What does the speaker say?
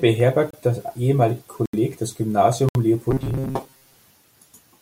beherbergt das ehemalige Kolleg das Gymnasium Leopoldinum.